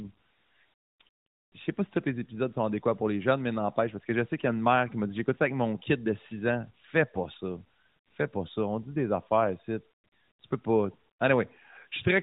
Je sais pas si tous les épisodes sont adéquats pour les jeunes, mais n'empêche, parce que je sais qu'il y a une mère qui m'a dit J'écoute ça avec mon kit de 6 ans. Fais pas ça. Fais pas ça. On dit des affaires ici. Tu peux pas. Anyway, je suis très